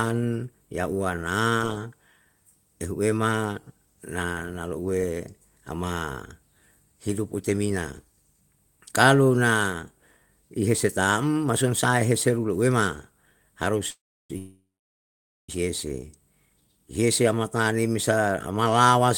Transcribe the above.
an, yau wana ehu ema, na na louwe ama hidup utemina. Kalu na, ihese tam, maksudnya sahe hese leuwema, harus isiyese, ihese ama tane me resa ama lawa